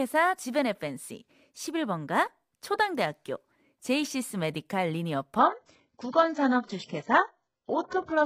주식회사 지벤에펜시, 11번가, 초당대학교, 제이시스 메디칼 리니어펌, 국원산업주식회사, 오토플러스